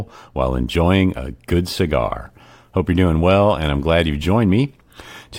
while enjoying a good cigar. Hope you're doing well, and I'm glad you've joined me.